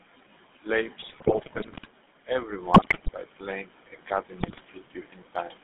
Labes opened "Everyone" by playing a clavinet figure in time.